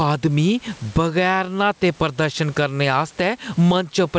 आदमी बगैर न्हाते प्रदर्शन करने आस्तै मंच